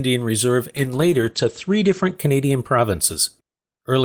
Indian Reserve and later to three different Canadian provinces. Early